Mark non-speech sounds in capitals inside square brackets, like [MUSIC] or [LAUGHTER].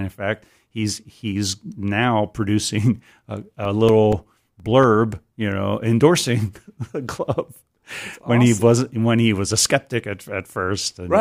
in fact, he's he's now producing [LAUGHS] a, a little blurb, you know, endorsing [LAUGHS] the glove when he wasn't when he was a skeptic at, at first and,